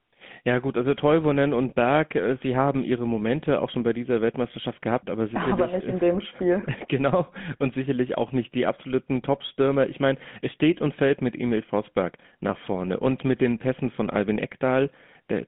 Ja gut, also Toivonen und Berg, äh, sie haben ihre Momente auch schon bei dieser Weltmeisterschaft gehabt, aber sicherlich aber nicht in äh, dem Spiel. genau und sicherlich auch nicht die absoluten Top-Stürmer. Ich meine, es steht und fällt mit Emil Forsberg nach vorne und mit den Pässen von Albin Ekdal. Der,